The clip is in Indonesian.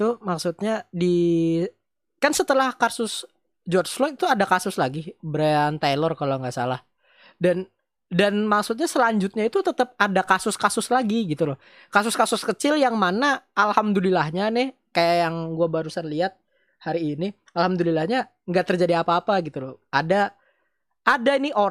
itu maksudnya di kan setelah kasus George Floyd itu ada kasus lagi Brian Taylor kalau nggak salah. Dan dan maksudnya selanjutnya itu tetap ada kasus-kasus lagi gitu loh. Kasus-kasus kecil yang mana alhamdulillahnya nih kayak yang gua barusan lihat hari ini alhamdulillahnya nggak terjadi apa-apa gitu loh. Ada ada nih